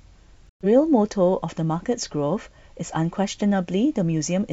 the real motor of the market's growth is unquestionably the museum